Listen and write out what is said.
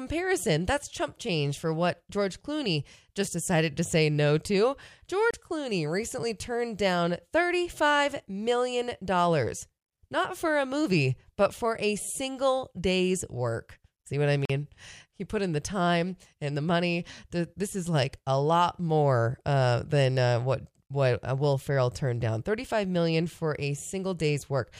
comparison, that's chump change for what George Clooney just decided to say no to. George Clooney recently turned down $35 million, not for a movie, but for a single day's work. See what I mean? He put in the time and the money. This is like a lot more uh, than uh, what what uh, Will Ferrell turned down. Thirty five million for a single day's work.